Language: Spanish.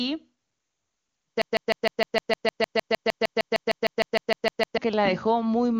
y se que la mm. dejó muy